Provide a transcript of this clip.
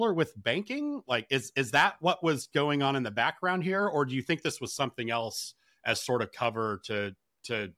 with banking? Like, is is that what was going on in the background here, or do you think this was something else as sort of cover to to